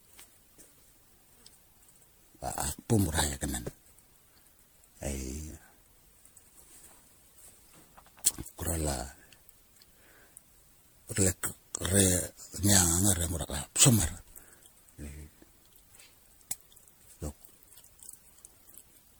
Va ka kpom ngrua keknen ei. Ngruala re nngia ngang ngar e ngruaka psom mar ei tok